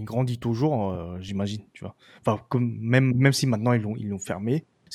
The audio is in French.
grandit toujours, euh, j'imagine, tu vois. même, même si maintenant ils l'ont, ils l'ont fermé,